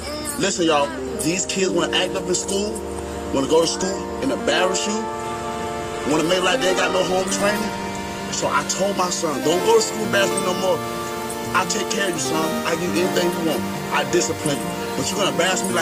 Listen, y'all. These kids want to act up in school, want to go to school and embarrass you, want to make like they got no home training. So I told my son, don't go to school embarrassing no more. I take care of you, son. I give you anything you want. I discipline you. But you're going to bash me